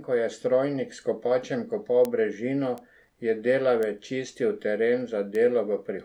ko je strojnik s kopačem kopal brežino, je delavec čistil teren za delo v